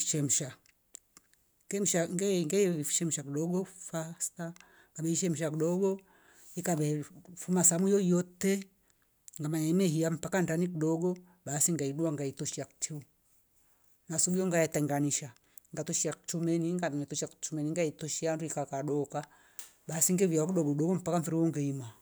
chemsha ngemsha ngei- ngeimfimsha kidogo fasta kamechemsha kidogo ikamevu fundu fuma samwele iyote ngama hemia mpaka ndani kidogo basi ngaidua ngaitosha kiachu. Nasubuyo ngaya tenganisha ngatoshia kcho umeninga metosha kuchu meninga itsohia handu ikadoka basi ngevia udukudo mpaka mfiru ungehima